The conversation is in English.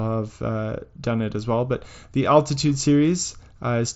have uh, done it as well, but the altitude series uh, is